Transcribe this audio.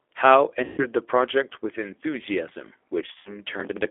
Howe entered the project with enthusiasm which soon turned into